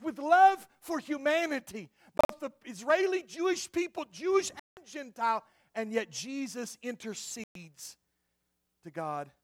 with love for humanity both the Israeli Jewish people, Jewish and Gentile, and yet Jesus intercedes to God.